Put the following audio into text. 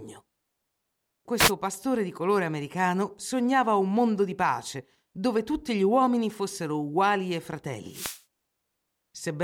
Questo pastore di colore americano sognava un mondo di pace, dove tutti gli uomini fossero uguali e fratelli. Sebbene